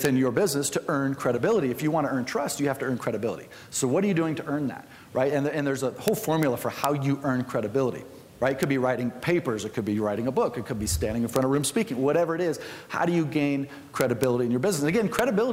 your business to earn credibility? If you want to earn trust, you have to earn credibility. So what are you doing to earn that? Right? And, and there's a whole formula for how you earn credibility right? It could be writing papers, it could be writing a book, it could be standing in front of a room speaking, whatever it is. How do you gain credibility in your business? And again, credibility